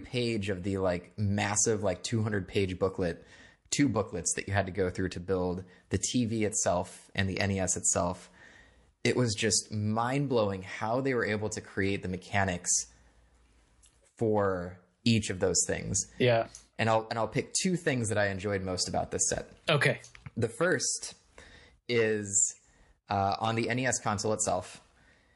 page of the like massive like 200 page booklet two booklets that you had to go through to build the TV itself and the NES itself. It was just mind blowing how they were able to create the mechanics for each of those things. Yeah. And I'll and I'll pick two things that I enjoyed most about this set. Okay. The first is uh, on the NES console itself.